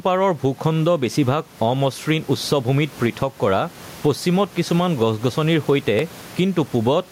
পাৰৰ ভূখণ্ড বেছিভাগ অমসৃণ উচ্চভূমিত পৃথক কৰা, পশ্চিমত কিছুমান গছ-গছনিৰ সৈতে, কিন্তু পূবত